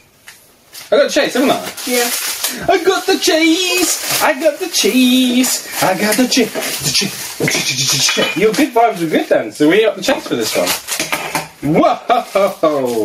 I got the chase, haven't I? Yeah. I got the cheese. I got the cheese. I got the cheese. The cheese. Your good vibes are good then, so we got the chase for this one. Whoa!